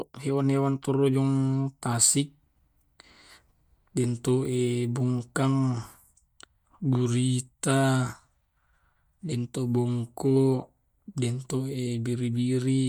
hewan- hewan turrojong tasi. intui bungkang, gurita, intu bungku, intu biri-biri,